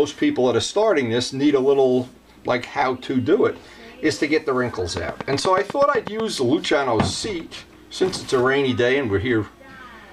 most people that are starting this need a little like how to do it, is to get the wrinkles out. And so I thought I'd use Luciano's seat, since it's a rainy day and we're here